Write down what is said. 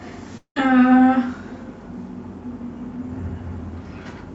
uh